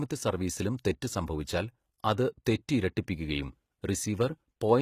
സർവ്വീസിലും തെറ്റ് സംഭവിച്ചാൽ അത് തെറ്റ് ഇരട്ടിപ്പിക്കുകയും റിസീവർ, പോയിൻ്റ്